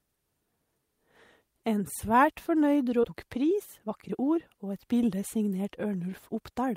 En svært fornøyd Roy mottok pris, vakre ord og et bilde signert Ørnulf Opdahl.